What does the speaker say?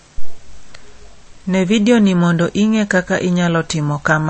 Ne vidioni mondo ing'e kaka inyalo timo